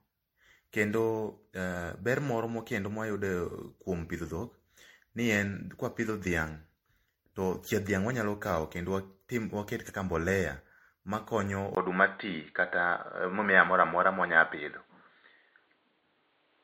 Kendo ber moro kendo mwayudo kuom pidho dhok, kwapidho dhiang' to chieth dhiang' wanyalo kawo kendo waket kaka mbolea makonyo oduma ti kata mimea mora mora mwanya pidho.